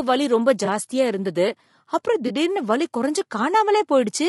வலி ரொம்ப ஜாஸ்தியா இருந்தது, அப்பறம் திடீர்னு வலி குறைஞ்சு காணாமலே போயிடுச்சு